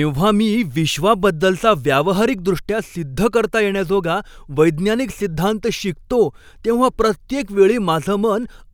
जेव्हा मी विश्वाबद्दलचा व्यावहारिकदृष्ट्या सिद्ध करता येण्याजोगा वैज्ञानिक सिद्धांत शिकतो तेव्हा प्रत्येक वेळी माझं मन